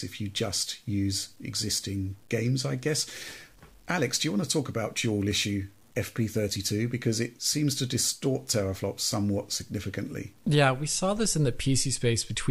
if you just use existing games, I guess. Alex, do you want to talk about dual issue FP32 because it seems to distort teraflops somewhat significantly. Yeah, we saw this in the PC space between